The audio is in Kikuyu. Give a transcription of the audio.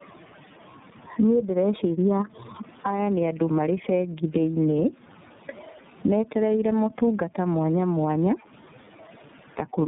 Niĩ ndĩreciria aya nĩ andũ marĩ bengi thĩiniĩ metereire motungata mwanya mwanya ta